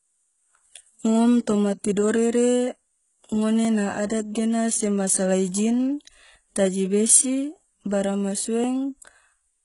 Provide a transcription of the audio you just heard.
ngom toma tidore re, ngone na adat gena sema salai jin, tajibesi, baramasueng,